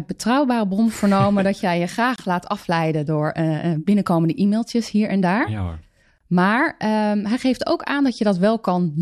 betrouwbare bron vernomen dat jij je graag laat afleiden door uh, binnenkomende e-mailtjes hier en daar. Ja hoor. Maar ehm, hij geeft ook aan dat je dat wel kan